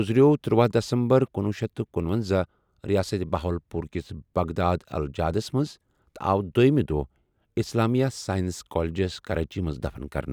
گزریو تٔرۄَہ دَسَمبَر کنۄہ شیتھ کنُۄنزہَ رِیاسَتھ بہاوالپور کِس بغداد الجادس مَنٛز تہٕ آو دوٚیٛمہِ دۄہ اسلامیا ساینس کالیٚجس کراچی مَنٛز دَفَن کرنہٕ۔